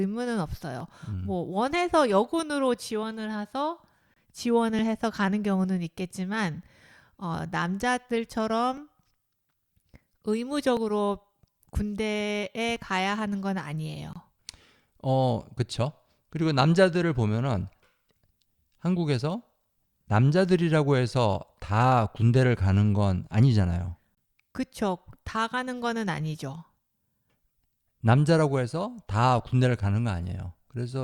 의무는 없어요. 음. 뭐 원해서 여군으로 지원을 해서 지원을 해서 가는 경우는 있겠지만 어, 남자들처럼 의무적으로 군대에 가야 하는 건 아니에요. 어, 그렇죠. 그리고 남자들을 보면은 한국에서 남자들이라고 해서 다 군대를 가는 건 아니잖아요. 그렇죠. 다 가는 거는 아니죠. 남자라고 해서 다 군대를 가는 거 아니에요. 그래서